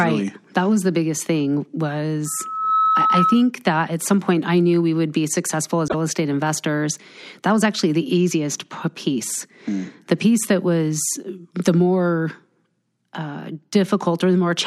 Really, that was the biggest thing was I think that at some point I knew we would be successful as real estate investors. That was actually the easiest piece. Mm. The piece that was the more uh, difficult or the more